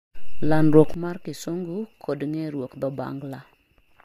landruok mar kisungu kod ng'eruok dho bangla